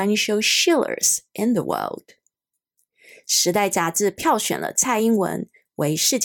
influential shillers in the world。时代杂志票选了蔡英文为世